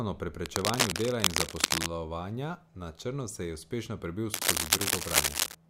o preprečevanju dela in zaposlovanja na črno se je uspešno prebil skozi drugo branje.